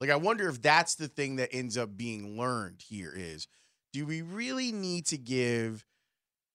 like I wonder if that's the thing that ends up being learned here is, do we really need to give